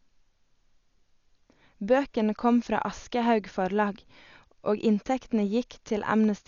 Bøkene kom fra Aschehoug Forlag, og inntektene gikk til Amnesty